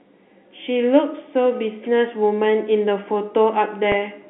she look so business woman in the photo up there